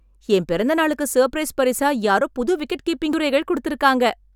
என் பிறந்தநாளுக்கு சர்ப்ரைஸ் பரிசா யாரோ புது விக்கெட்கீப்பிங் கையுறைகள் குடுத்திருக்காங்க!